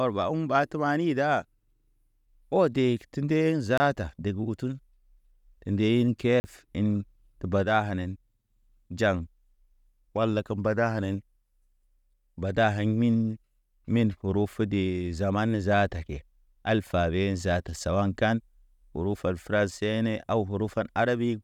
ɔr ba uŋ ba tumani da. O de tende zaata deg utun te ndehin kef in te bada anen jaŋ. Wala ke mbada anen, bada haŋ min min koro fode zaman zaata ke alfabe zaata sawa an kaŋ. Uru fal fəra seene aw furu fan arabi